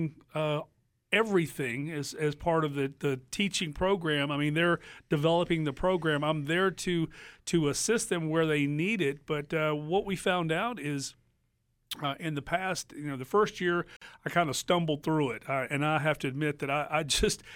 uh, everything as, as part of the, the teaching program. I mean, they're developing the program. I'm there to to assist them where they need it. But uh, what we found out is uh, in the past, you know, the first year I kind of stumbled through it, uh, and I have to admit that I, I, just